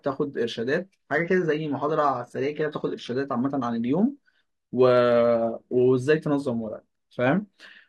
بتاخد إرشادات حاجة كده زي محاضرة على السريع كده بتاخد إرشادات عامة عن اليوم و... وإزاي تنظم ورقك فاهم